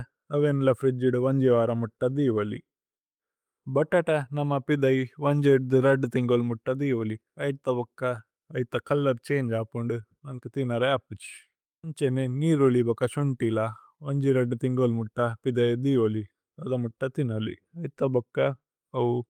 അവേന്ല ഫ്രിജിദ്ദി। വന്ജി വര മുത്ത ദിവോലി ബതത നമ പിഥൈ। വന്ജിദ്ദി രദ്ദിദ്ദി മുത്ത ദിവോലി ഐഥ വക ഐഥ। കല്ലര് ഛന്ഗേഅപ്പുന്ദു ഥിന രേഅപ്പുജി നീരുലി വക। സുന്തി ല വന്ജി രദ്ദിദ്ദി മുത്ത പിഥൈ ദിവോലി അധ। മുത്ത ഥിനോലി ഐഥ വക അവു